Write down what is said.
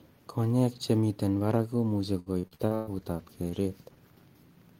Konyek che miten parak komuche koip taput ap keret.